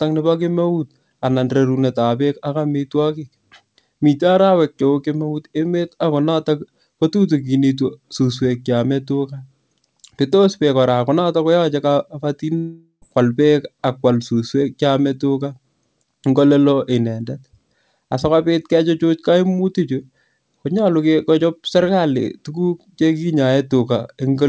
nebo kemeuut koo noton nebo rarunet ab beek ak omitwogik, miten orowek cheoo kemeut emet iih ago noton kotutuginitu susweek cheome tuga betoos beek kora ko noton koyoche kobotindet kwaal beek ak kwaal susweek cheome tuga en olelee inendet, asigobiit kichuchuch koimuti chu konyolu kochob serkaliit olekinyoeen tuga en